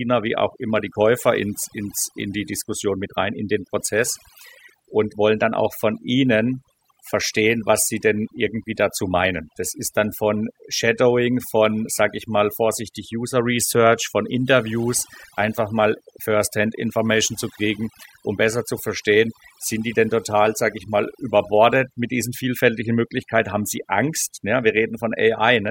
wie auch immer die Käufer ins, ins, in die Diskussion mit rein, in den Prozess und wollen dann auch von ihnen verstehen, was sie denn irgendwie dazu meinen. Das ist dann von Shadowing, von, sag ich mal, vorsichtig User Research, von Interviews, einfach mal First-Hand Information zu kriegen, um besser zu verstehen, sind die denn total, sag ich mal, überbordet mit diesen vielfältigen Möglichkeiten? Haben sie Angst? Ja, wir reden von AI, ne?